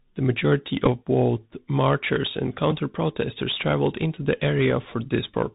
The majority of both marchers and counter-protesters travelled into the area for this purpose.